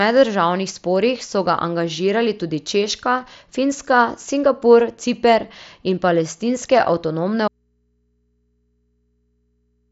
meddržavnih sporih so ga angažirali tudi Češka, Finska, Singapur, Ciper in palestinske avtonomne